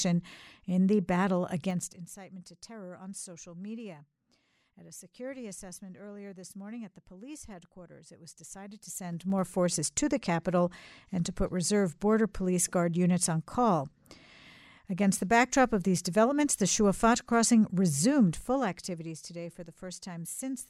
in the battle against incitement to terror on social media. At a security assessment earlier this morning at the police headquarters, it was decided to send more forces to the capital and to put reserve border police guard units on call. Against the backdrop of these developments, the Shuafat crossing resumed full activities today for the first time since the